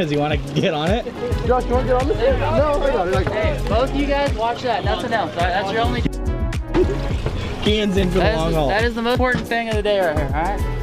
does he want to get on it? Josh, you want to get on this? No, I got Hey, both you guys watch that. Nothing else. All right, that's your only cans in for that the long haul. That is the most important thing of the day right here, all right?